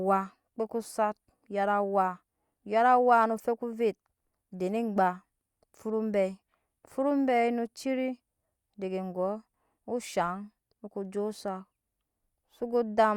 kpe kuzat yat awa yara awa no feku ovet dene egba futobai furwobai ne ciri dege gɔ ozhan muko jo osak zo wo odam